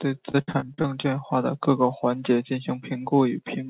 对资产证券化的各个环节进行评估而评